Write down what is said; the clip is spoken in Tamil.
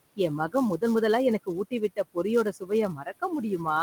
என் மகன் முதன்முதலா எனக்கு ஊட்டி விட்ட பொரியோட சுவைய மறக்க முடியுமா?